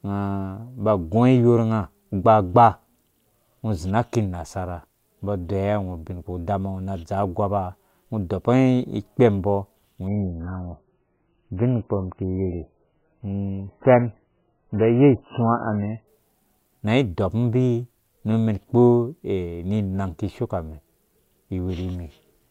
unga aba agunga iyornga gbagba ungo uzi na ki nasara umbɔ adeyiwa ungo ubin ku dama ungo nu adzaa a goupa ungo udɔbungo ikpemmbɔ ungo ninangngo ubin kpɔ ki irherhe ni ifɛn umbi ayei itsuwa ha nɛ na idabumbi nu umen ikpo ininang kishookamɛn iwurini